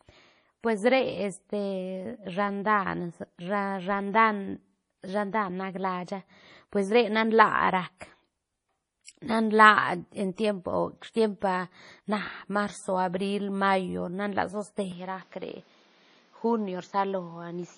Pues re este shandan sha- shandan shandan nac lasha pues re nan laa rac nan laa en tiempo stiempa na marzo, abril, mayo, nan laa toste rac re junio sralo